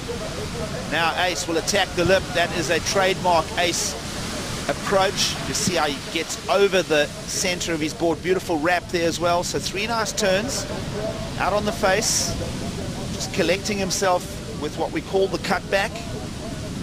Now Ace will attack the lip. That is a trademark Ace approach. You see how he gets over the center of his board. Beautiful wrap there as well. So three nice turns out on the face. Just collecting himself with what we call the cutback.